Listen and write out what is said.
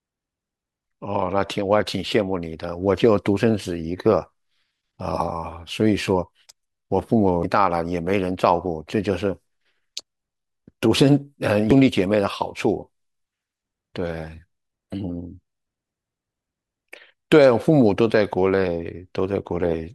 哦，那挺我还挺羡慕你的，我就独生子一个啊，所以说我父母大了也没人照顾，这就是独生嗯呃兄弟姐妹的好处。对，嗯，对，我父母都在国内，都在国内，